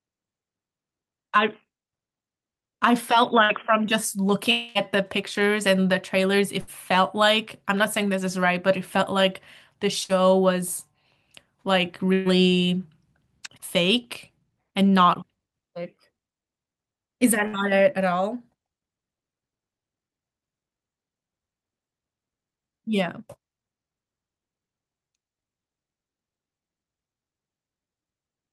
I I felt like from just looking at the pictures and the trailers, it felt like, I'm not saying this is right, but it felt like the show was like really fake and not authentic. Is that not it at all? Yeah.